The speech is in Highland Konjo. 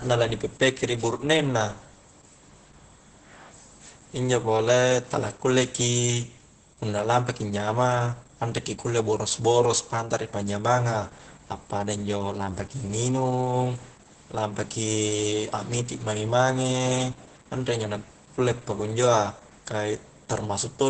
la ni peppeki ri burukneng na injo pole tala kulle ki punna lampa ki anjama anre ki kulle boros-boros pantara ri panjamanga appada injo lampaki nginung lampaki ammiti mange-mange anre injo na kulle pakunjoa ka termasuk to